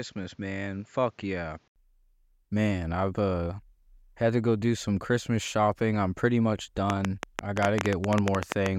Christmas, man. Fuck yeah. Man, I've uh had to go do some Christmas shopping. I'm pretty much done. I got to get one more thing,